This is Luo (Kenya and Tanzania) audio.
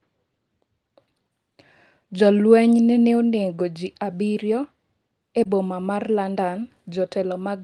Jolweny nene onego ji 7 e boma mar London, jotelo mag